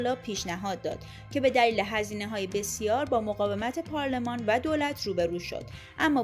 پیشنهاد داد که به دلیل هزینه های بسیار با مقاومت پارلمان و دولت روبرو شد اما